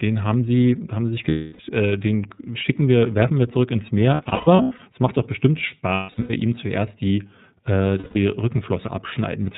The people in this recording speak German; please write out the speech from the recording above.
haben sie, haben sie sich gedacht, äh, den schicken wir, werfen wir zurück ins Meer. Aber es macht doch bestimmt Spaß, wenn wir ihm zuerst die, äh, die Rückenflosse abschneiden.